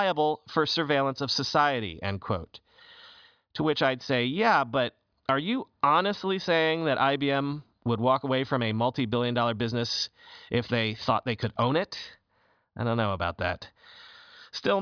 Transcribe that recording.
liable for surveillance of society, end quote. To which I'd say, yeah, but are you honestly saying that IBM would walk away from a multi billion dollar business if they thought they could own it? I don't know about that. Still,